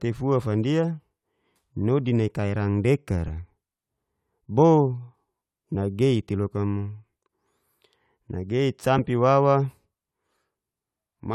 tefua fandia nodi nai kai rang dekar'a boh nageit'i loka mo, nageit sampe wawa